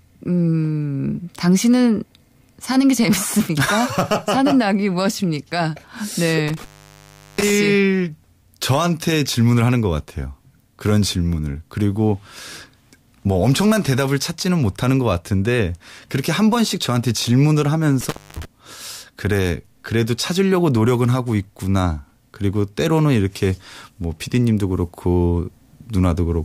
음, 당신은 사는 게 재밌습니까? 사는 낙이 무엇입니까? 네. 매일 저한테 질문을 하는 것 같아요. 그런 질문을. 그리고 뭐 엄청난 대답을 찾지는 못하는 것 같은데 그렇게 한 번씩 저한테 질문을 하면서 그래 그래도 찾으려고 노력은 하고 있구나. 그리고 때로는 이렇게 뭐 피디님도 그렇고 누나도 그렇고